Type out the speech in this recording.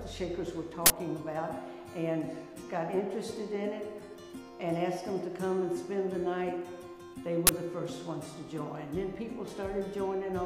the Shakers were talking about and got interested in it and asked them to come and spend the night. They were the first ones to join. Then people started joining